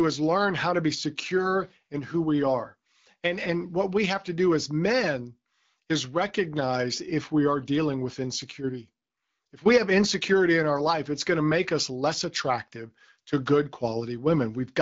is learn how to be secure in who we are. And and what we have to do as men is recognized if we are dealing with insecurity. If we have insecurity in our life, it's going to make us less attractive to good quality women. We've